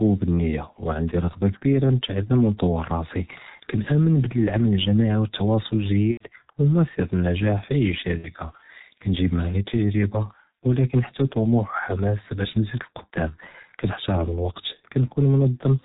ובאלניה ו ענדי רג'בה כבירה נתעלם ונתטור ראסי כנאמין בלי אלעמל אלג'מאעי ואלתוואסול אלג'ייד הומא סר אלנאג'אח פי אי שחארה קטיג'יב מעאיה תג'רבה ו ולקין חתי טמוח ו חמאס באש נזיד אלקדאם כנהתרם אלווקט כנקון מונזם